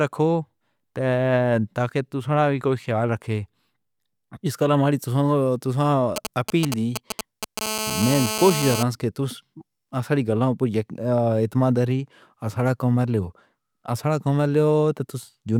رکھو تاکہ توشانا وی کوئی خیال رکھے۔ اس کل ہماری اپیل اے۔ میں کوشش کریساں کہ تسیں اصلی گلا پچھو۔ اعتماد ہی ہسادا کمر لیو۔ اسڑ کمر لیو۔ تو جنا